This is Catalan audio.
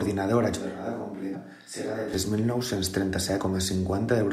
coordinador a jornada completa, serà de tres mil nou-cents trenta-set coma cinquanta